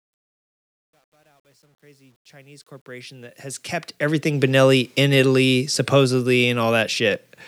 benelli got bought out by some crazy chinese corporation that has kept everything benelli in italy supposedly and all that shit